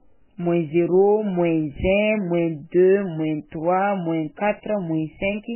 Moins zero, moins un, moins deux, moins trois, moins quatre, moins cinq,